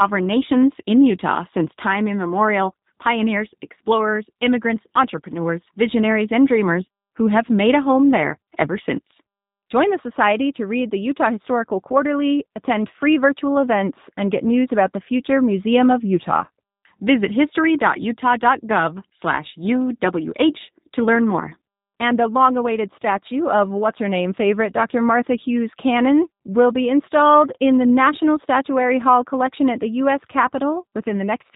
sovereign nations in Utah since time immemorial pioneers, explorers, immigrants, entrepreneurs, visionaries, and dreamers who have made a home there ever since. Join the Society to read the Utah Historical Quarterly, attend free virtual events, and get news about the future Museum of Utah. Visit history.utah.gov slash UWH to learn more. And the long awaited statue of what's her name favorite, Dr. Martha Hughes Cannon, will be installed in the National Statuary Hall collection at the U.S. Capitol within the next